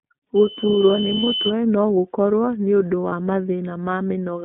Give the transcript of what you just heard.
Gũtuurwo nĩ mũtwe no gũkorwo nĩ ũndũ wa mathĩna ma mĩnoga.